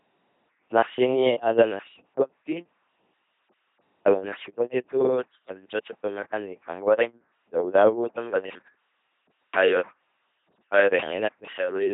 nasi ni ada nasi putih kalu nasi putih tu paleng cocok tong makang ikang goreng dabu dabu tambah deng sayor sayor yang enak ni sayor